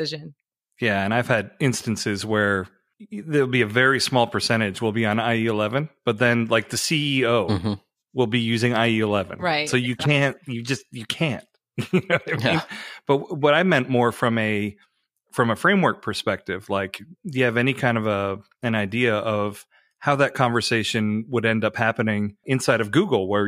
decision. Yeah. And I've had instances where there'll be a very small percentage will be on IE11, but then like the CEO mm-hmm. will be using IE11. Right. So you can't, you just, you can't. you know I mean? yeah. But what I meant more from a, from a framework perspective, like do you have any kind of a, an idea of how that conversation would end up happening inside of Google where